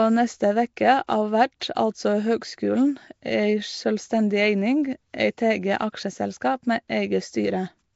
neste veke av vert altså høgskulen ei sjølvstendig eining, eit eige aksjeselskap med eige styre.